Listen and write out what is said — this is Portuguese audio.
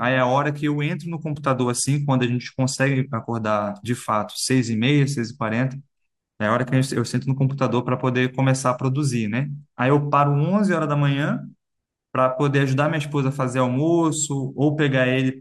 Aí é a hora que eu entro no computador assim, quando a gente consegue acordar de fato, seis e meia, seis e quarenta, é a hora que eu eu sento no computador para poder começar a produzir, né? Aí eu paro 11 horas da manhã para poder ajudar minha esposa a fazer almoço, ou pegar ele